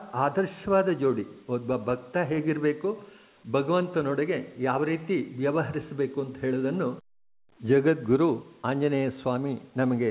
ಆದರ್ಶವಾದ ಜೋಡಿ ಒಬ್ಬ ಭಕ್ತ ಹೇಗಿರಬೇಕು ಭಗವಂತನೊಡೆಗೆ ಯಾವ ರೀತಿ ವ್ಯವಹರಿಸಬೇಕು ಅಂತ ಹೇಳೋದನ್ನು ಜಗದ್ಗುರು ಆಂಜನೇಯ ಸ್ವಾಮಿ ನಮಗೆ